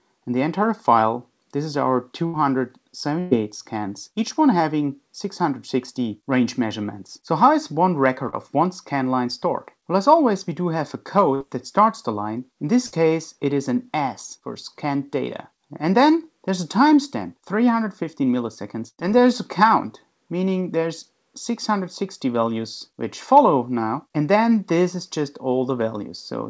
and the entire file, this is our 278 scans, each one having 660 range measurements. So how is one record of one scan line stored? Well, as always, we do have a code that starts the line. In this case, it is an S for scanned data. And then there's a timestamp, 315 milliseconds. Then there's a count, meaning there's 660 values which follow now and then this is just all the values so